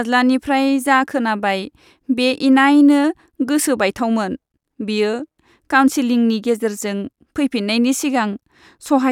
फिसाज्लानिफ्राय जा खोनाबाय बे इनायनो गोसो बायथावमोन। बियो काउनसेलिंनि गेजेरजों फैफिन्नायनि सिगां